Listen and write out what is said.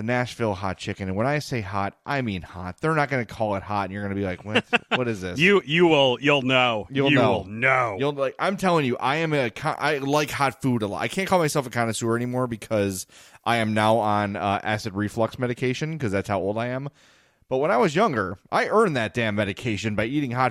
Nashville hot chicken, and when I say hot, I mean hot. They're not going to call it hot, and you're going to be like, "What? what is this?" you you will you'll know you'll you know. Will know you'll like. I'm telling you, I am a I like hot food a lot. I can't call myself a connoisseur anymore because I am now on uh, acid reflux medication because that's how old I am. But when I was younger, I earned that damn medication by eating hot